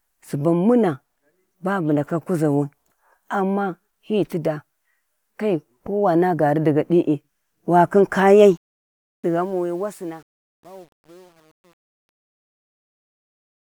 muna babu ndaka kuzawi amma gwana na`a amma kai ni ti da wakhi kayai di ghauwi wasina ba wu biwi wu hali ti tsuwana di takati ba adaka